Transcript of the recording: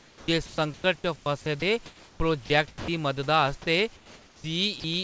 जे संकट च फसे दे प्रोजैक्ट दी मददा आस्तै सी.ई.ओ.